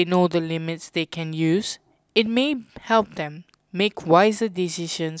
know the limits they can use it may help them make wiser decisions